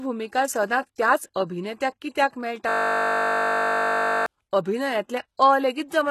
भुमिका सदां त्याच अभिनेत्याक कित्याक मेळटा अभिनयांतलें अ लेगीत जमना